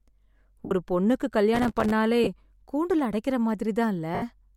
ஒரு பொண்ணுக்கு கல்யாணம் பண்ணாலே கூண்டுல அடைக்கிற மாரி தான் இல